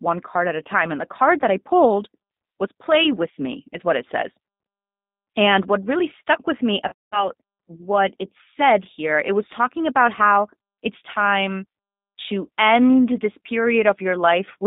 one card at a time and the card that I pulled was play with me is what it says. And what really stuck with me about what it said here, it was talking about how it's time to end this period of your life where